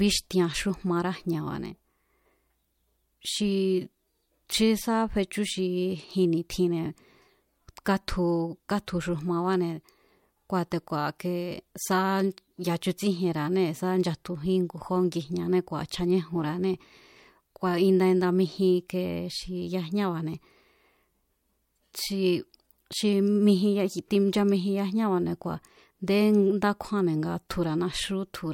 bíxtien xújmará jña̱ba̱ne̱ xi ché sa fechú xi jin ni̱tjinne̱ kátju kátju xujmabáne̱ kua̱ te̱ku̱a̱ kee sá ya̱a chutsíjienra̱anée̱ sá nchatjujín ngu jó ngijñane kua̱ chjaníéjunra̱anee̱, kua̱ inda inda n=mijin xi yajñába̱ne̱ xi xi mijin yaj xi nchaijinya yajñába̱ne̱ kua̱ ndé ndá kjúánne̱ nga tjura̱ naxú